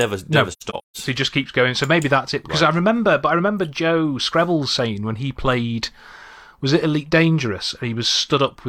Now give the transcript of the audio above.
never never no. stops. So it just keeps going. So maybe that's it. Because right. I remember, but I remember Joe Skrebels saying when he played, was it Elite Dangerous? And he was stood up with